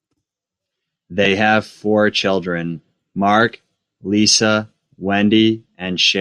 They have four children: Marc, Lisa, Wendy, and